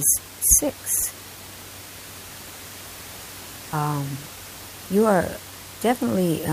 is six. Um, you are definitely